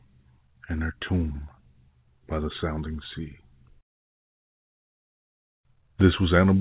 and her tomb by the sounding sea. This was Annabel